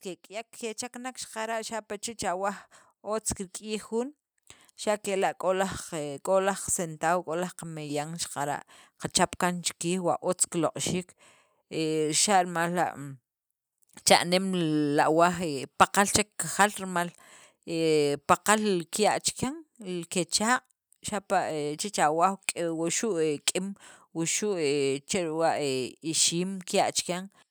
kek'iyek kechaknek xaqara' xapa' chech awaj otz kirk'iyij jun, xa' kela' k'o laj qe k'o laj qasentab'o, k'o laj qameyan xaqara' qachap kaan chi kiij wa otz kiloq'xiik, he xa' rimal la' mm cha'nem li awaj he qapal chek kijaal, rimal paqal qiya' chikyan, li qechaaq', xapa' he chech awaj, k'e wuxu' k'eem wuxu' ixiim kiya' chikyan.